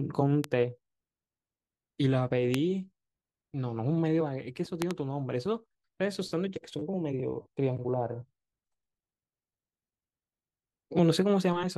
con un té. Y la pedí, no, no es un medio, es que eso tiene tu nombre, eso, esos sándwiches que son como medio triangulares. O no sé cómo se llama eso,